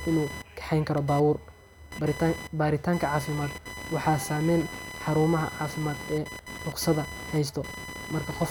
in uu kaxeeyo baabuur. Baaritaanka caafimaadkan waxaa sameeya xarumaha caafimaad ee ruqsadda haysta. Marka